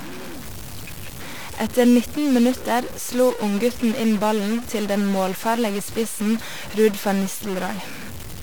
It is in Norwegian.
Etter 19 minutter slo unggutten inn ballen til den målfarlige spissen Ruud van Nistelrooy.